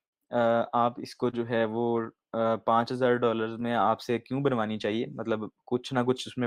आप इसको जो है वो पाँच हज़ार डॉलर में आपसे क्यों बनवानी चाहिए मतलब कुछ ना कुछ उसमें